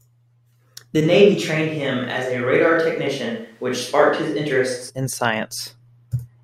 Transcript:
The Navy trained him as a radar technician, which sparked his interest in science.